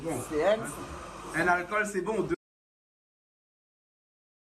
bon. C'est un... Un alcool, c'est bon, deux,